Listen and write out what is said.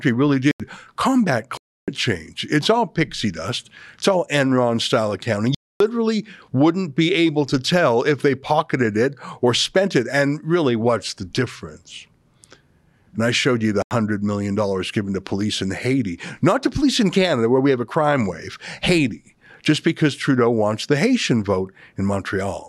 really did combat climate change? It's all pixie dust, it's all Enron style accounting. literally wouldn't be able to tell if they pocketed it or spent it. And really, what's the difference? And I showed you the $100 million given to police in Haiti, not to police in Canada, where we have a crime wave, Haiti just because Trudeau wants the Haitian vote in Montreal.